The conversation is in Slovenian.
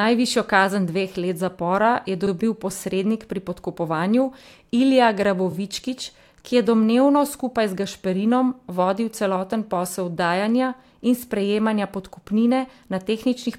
Najvišjo kazen dveh let zapora je dobil posrednik pri podkupovanju Ilija Grabovičkić, ki je domnevno skupaj z Gašperinom vodil celoten posel dajanja in sprejemanja podkupnine na tehničnih